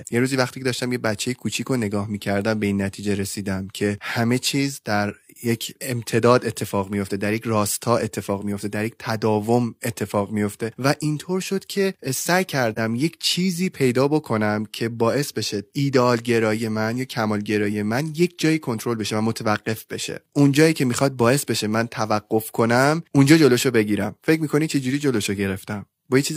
یه روزی وقتی که داشتم یه بچه کوچیک رو نگاه میکردم به این نتیجه رسیدم که همه چیز در یک امتداد اتفاق میفته در یک راستا اتفاق میفته در یک تداوم اتفاق میفته و اینطور شد که سعی کردم یک چیزی پیدا بکنم که باعث بشه ایدال گرایی من یا کمال گرایی من یک جایی کنترل بشه و متوقف بشه اون جایی که میخواد باعث بشه من توقف کنم اونجا جلوشو بگیرم فکر میکنی چجوری جلوشو گرفتم با یه چیز